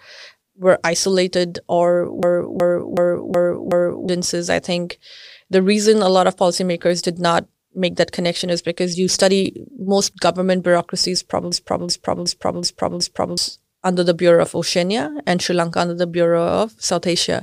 were isolated or coincidences i think the reason a lot of policymakers did not make that connection is because you study most government bureaucracies probably Islands under the Bureau of Oceania and Sri Lanka under the Bureau of South Asia.